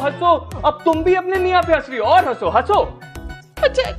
हंसो अब तुम भी अपने मियां पे हंस रही हो और हंसो हंसो अच्छा अच्छा